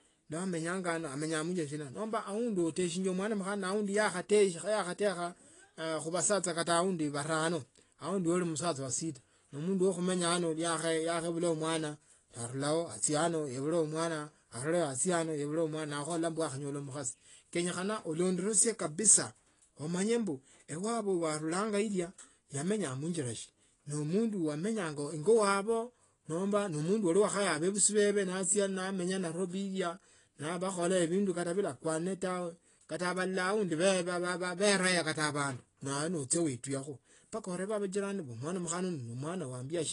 aundi khe yakhatekha khubasacha aundi barano aundi uli msacha wa sita ne mundu wa khumenya ano nekhaibula mwana nilao achia ano aibulao mwana anilao achie aundi aibule mwana nakhola mbu wakhanyola mkhasi kenyakhana ulondolosie kabisa umanye mbu iwabwe bwanulanga ilya bwamenya muinjila si nomundu yamenyanga ingo wabwe nomba ali mundu yakhaya bebisi bebe nachia namenya nairobi ilya nabe akhole kindu bilakwame tawe, kata abalala aundi beba berayo kata bandu nachia wituyakho mpaka unebekho majirani mwana mkhana yuno ne mwana waambia